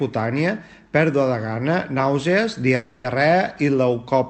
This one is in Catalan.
cutània, pèrdua de gana, nàusees, diarrea i leucopènia.